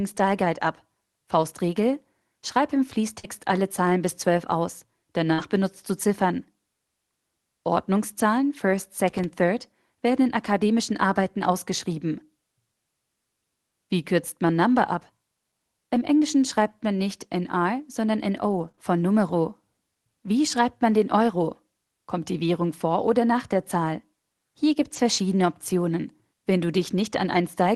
Style Guide ab. Faustregel: Schreib im Fließtext alle Zahlen bis 12 aus, danach benutzt du Ziffern. Ordnungszahlen, First, Second, Third, werden in akademischen Arbeiten ausgeschrieben. Wie kürzt man Number ab? Im Englischen schreibt man nicht NR, sondern NO von Numero. Wie schreibt man den Euro? Kommt die Währung vor oder nach der Zahl? Hier gibt's verschiedene Optionen. Wenn du dich nicht an ein Style